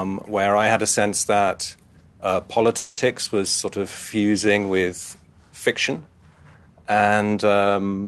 where I had a sense that uh, politics was sort of fusing with fiction, and um,